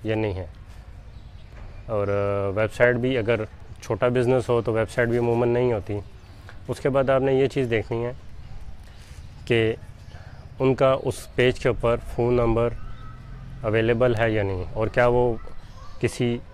या नहीं है और वेबसाइट भी अगर छोटा बिज़नेस हो तो वेबसाइट भी अमूमन नहीं होती उसके बाद आपने ये चीज़ देखनी है कि उनका उस पेज के ऊपर फ़ोन नंबर अवेलेबल है या नहीं और क्या वो किसी